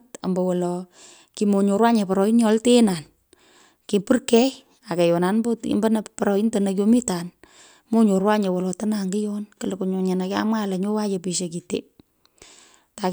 Kimonyorwanye poroin nyo alteenan kipur kei okeyonanin ombo otin, ombo porointo nino kyomitan. Monyorwanye wolo etonan ngiyon. Kulukwu nyu nyino komwaghan lo nya awan yopishe kitee.